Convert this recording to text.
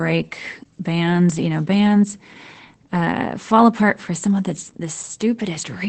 break bands. You know bands uh, fall apart for some of the, the stupidest